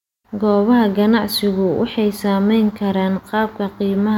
Goobaha ganacsigu waxay saameyn karaan qaabka qiimaha